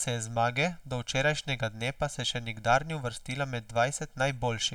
se je zmage, do včerajšnjega dne pa se še nikdar ni uvrstila med dvajset najboljših.